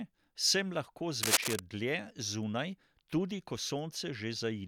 sem lahko zvečer dlje zunaj, tudi ko sonce že zaide.